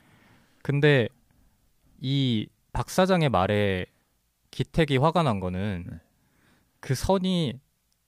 근데 이 박 사장의 말에 기택이 화가 난 거는 네. 그 선이